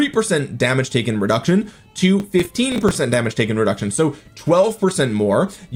percent damage taken reduction to 15% damage taken reduction so 12% more you